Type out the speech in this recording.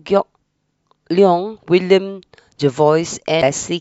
Geok Leong William Jervois and Leslie